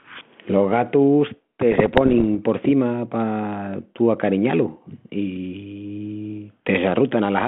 Los gatus te se ponin porcima pa tu acariñá-lus i te s’arrutan ala